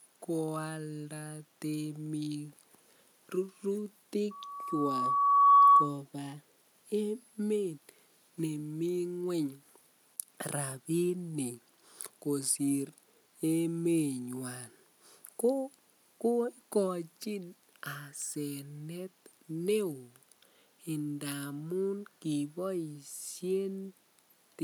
koalda temik rurutikwak kobaa emet nemingweny rabinik kosir emenywan, ko ikochin asenet neo indamun kiboishen